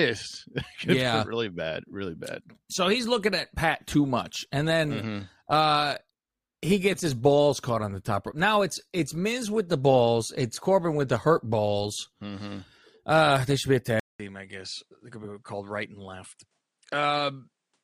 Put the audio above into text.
missed, yeah, really bad, really bad. So he's looking at Pat too much, and then mm-hmm. uh he gets his balls caught on the top rope. Now it's it's Miz with the balls, it's Corbin with the hurt balls. Mm-hmm. Uh, they should be a tag team, I guess. They could be called right and left. Um,